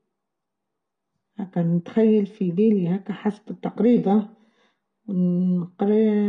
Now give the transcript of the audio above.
هاكا نتخيل في بالي هاكا حسب التقريبه اااااا نقرأ